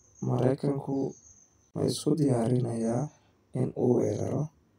Maraykanku ma isku diyaarinayaa inuu weeraro Iran?